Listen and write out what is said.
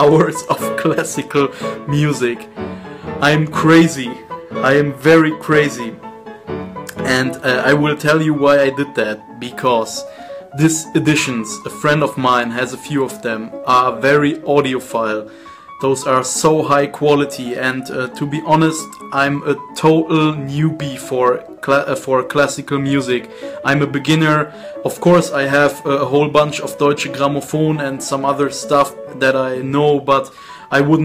hours of classical music. I am crazy. I am very crazy. And uh, I will tell you why I did that, because these editions, a friend of mine has a few of them, are very audiophile. Those are so high quality and uh, to be honest, I'm a total newbie for cla uh, for classical music. I'm a beginner. Of course, I have a whole bunch of Deutsche Grammophon and some other stuff that I know, but I wouldn't